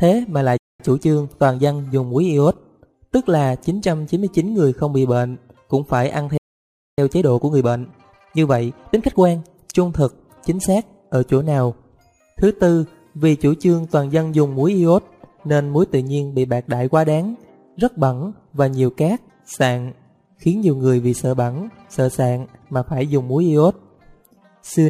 Thế mà lại chủ trương toàn dân dùng muối iốt, tức là 999 người không bị bệnh cũng phải ăn theo chế độ của người bệnh. Như vậy, tính khách quan, trung thực, chính xác ở chỗ nào? Thứ tư, vì chủ trương toàn dân dùng muối iốt nên muối tự nhiên bị bạc đại quá đáng, rất bẩn và nhiều cát, sạn, khiến nhiều người vì sợ bẩn, sợ sạn mà phải dùng muối iốt. Xưa